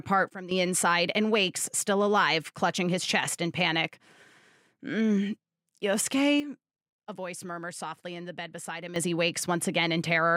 apart from the inside and wakes, still alive, clutching his chest in panic. Mm, Yosuke, a voice murmurs softly in the bed beside him as he wakes once again in terror,